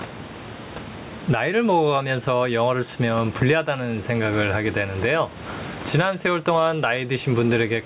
나이를 먹어가면서 영어를 쓰면 불리하다는 생각을 하게 되는데요. 지난 세월 동안 나이 드신 분들에게